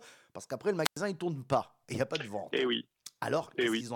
parce qu'après le magasin il tourne pas, et il n'y a pas de vente. Et eh oui. Alors, et eh ils ont